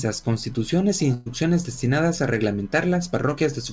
constituciones e instrucciones destinadas a reglamentar las parroquias de su